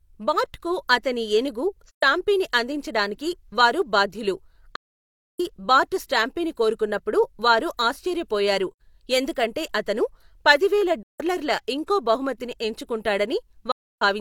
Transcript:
బార్ట్కు అతని ఏనుగు, స్టాంపీని అందించడానికి వారు బాధ్యులు, బార్ట్ స్టాంపీని కోరుకున్నప్పుడు వారు ఆశ్చర్యపోయారు, ఎందుకంటే అతను పదివేల డాలర్ల ఇంకో బహుమతిని ఎంచుకుంటాడని